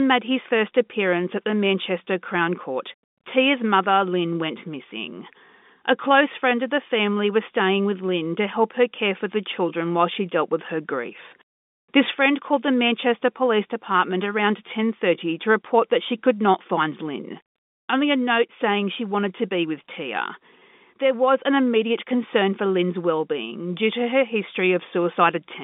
made his first appearance at the Manchester Crown Court, Tia's mother, Lynn, went missing. A close friend of the family was staying with Lynn to help her care for the children while she dealt with her grief. This friend called the Manchester Police Department around 10:30 to report that she could not find Lynn. Only a note saying she wanted to be with Tia. There was an immediate concern for Lynn's well-being due to her history of suicide